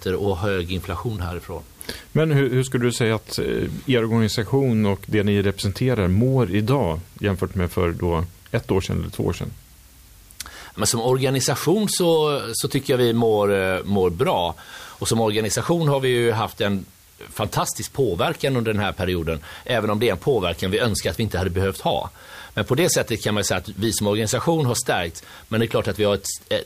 att ha hög inflation härifrån. Men hur, hur skulle du säga att eh, er organisation och det ni representerar mår idag jämfört med för då ett år sedan eller två år sedan? Men som organisation så, så tycker jag vi mår, eh, mår bra. Och som organisation har vi ju haft en fantastisk påverkan under den här perioden. Även om det är en påverkan vi önskar att vi inte hade behövt ha. Men på det sättet kan man säga att vi som organisation har stärkt. Men det är klart att vi har ett, eh,